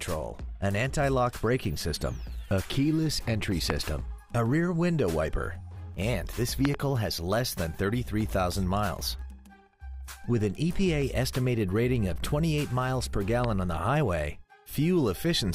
control, an anti-lock braking system, a keyless entry system, a rear window wiper, and this vehicle has less than 33,000 miles. With an EPA estimated rating of 28 miles per gallon on the highway, fuel efficiency